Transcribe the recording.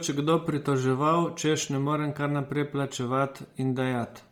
kdo pritoževal, češ ne morem kar naprej plačevat in dajat.